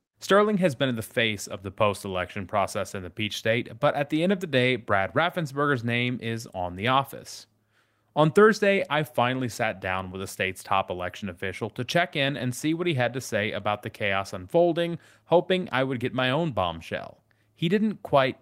Sterling has been in the face of the post election process in the Peach State, but at the end of the day, Brad Raffensperger's name is on the office. On Thursday, I finally sat down with the state's top election official to check in and see what he had to say about the chaos unfolding, hoping I would get my own bombshell. He didn't quite